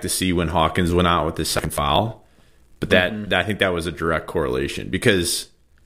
to see when Hawkins went out with his second foul, but that, mm-hmm. that I think that was a direct correlation because